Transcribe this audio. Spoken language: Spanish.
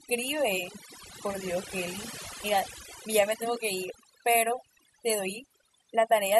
describe. Por Dios, Kelly. Mira, ya me tengo que ir, pero te doy la tarea